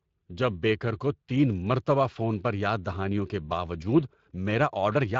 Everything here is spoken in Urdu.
جب بیکر کو تین مرتبہ فون پر یاد دہانیوں کے باوجود میرا آرڈر یاد